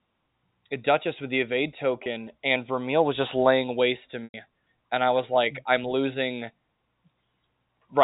Duchess with the evade token, and Vermeil was just laying waste to me, and I was like, mm. I'm losing